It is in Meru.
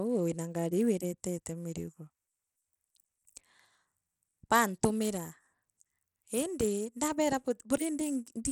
uu wira ngari ru ireetete mirigo. Bantu mira, indi ndabeera buri buringindingi